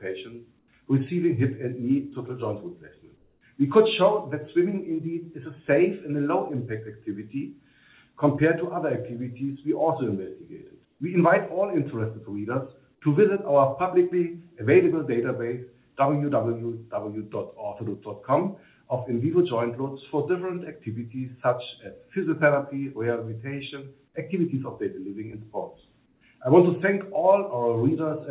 patients receiving hip and knee total joint replacement. We could show that swimming indeed is a safe and a low impact activity compared to other activities we also investigated. We invite all interested readers to visit our publicly available database www.orthoload.com of in vivo joint loads for different activities such as physiotherapy, rehabilitation, activities of daily living and sports. I want to thank all our readers